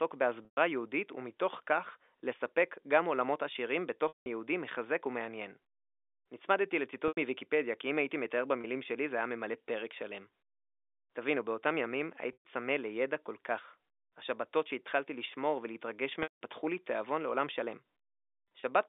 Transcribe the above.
בהסברה יהודית ומתוך כך לספק גם עולמות עשירים בתוכן יהודי מחזק ומעניין. נצמדתי לציטוט מוויקיפדיה, כי אם הייתי מתאר במילים שלי זה היה ממלא פרק שלם. תבינו, באותם ימים הייתי צמא לידע כל כך. השבתות שהתחלתי לשמור ולהתרגש פתחו לי תיאבון לעולם שלם. שבת